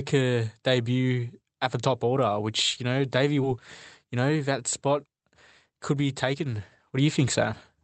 a debut at the top order, which, you know, Davy you know, that spot could be taken. What do you think, Sam?